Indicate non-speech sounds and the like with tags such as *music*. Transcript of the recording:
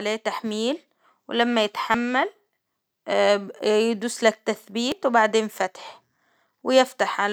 عليه تحميل، ولما يتحمل *hesitation* يدوس لك تثبيت، وبعدين فتح، ويفتح على